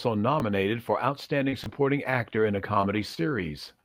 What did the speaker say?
nominated for Outstanding Supporting Actor in a Comedy Series.